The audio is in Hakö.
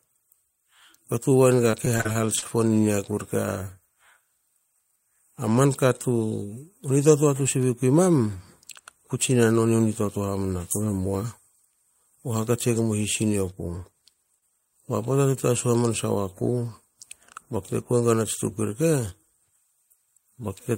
kue tubei nga ke hal hal tsponi niaku rke. A amanka tu a ni totoa tu sbi kui mam kutsina noni u nitotoa hamna kbe mua u hakats e gmo hisi nioku kba pota tutasu hamansa waku bakte kuienga noniats tukui rke. bakte